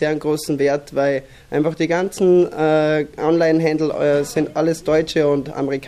sehr einen großen Wert, weil einfach die ganzen äh, online händler äh, sind alles deutsche und